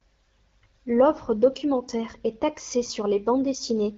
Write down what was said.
L’offre documentaire est axée sur les bandes-dessinées